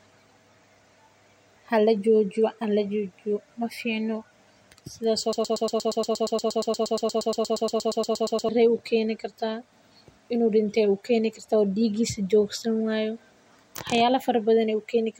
hala joojiyo maficno waxeey u keeni kartaa